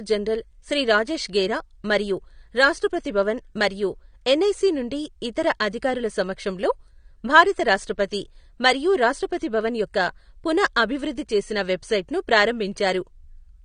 General Shri Rajesh Gera మరియు రాష్ట్రపతి భవన్ మరియు NIC నుండి ఇతర అధికారుల సమక్షంలో భారత రాష్ట్రపతి మరియు రాష్ట్రపతి భవన్ యొక్క పునః అభివృద్ధి చేసిన వెబ్సైట్ను ప్రారంభించారు.